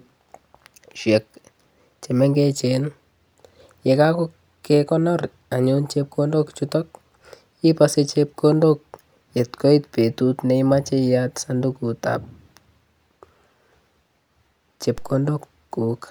sandukusiek chemengechen, ye kakekonor anyun chepkondokchuto, ibose chepkondok yet koit betut neimache iyat sandukutab chekondokuk